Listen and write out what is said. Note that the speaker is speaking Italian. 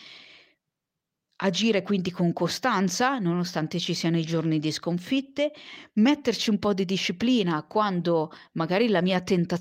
agire quindi con costanza nonostante ci siano i giorni di sconfitte, metterci un po' di disciplina quando magari la mia